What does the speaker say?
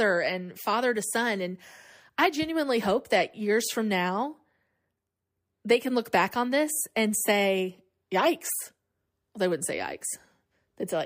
and father to son. And I genuinely hope that years from now, they can look back on this and say, yikes. Well, they wouldn't say yikes. They'd say